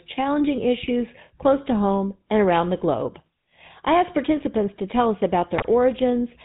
challenging issues close to home and around the globe. I asked participants to tell us about their origins,